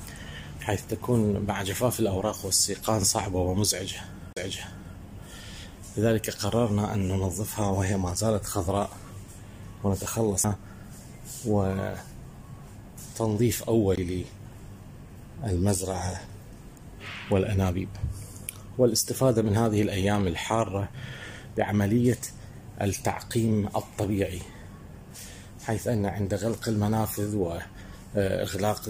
حيث تكون مع جفاف الأوراق والسيقان صعبة ومزعجة لذلك قررنا أن ننظفها وهي ما زالت خضراء ونتخلص منها وتنظيف أولي للمزرعة والأنابيب والاستفادة من هذه الأيام الحارة بعملية التعقيم الطبيعي حيث أن عند غلق المنافذ و إغلاق